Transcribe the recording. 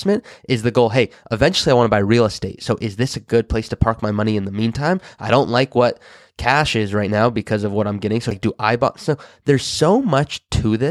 Is the goal, hey, eventually I want to buy real estate. So, is this a good place to park my money in the meantime? I don't like what cash is right now because of what I'm getting. So I do I bonds? So there's so much to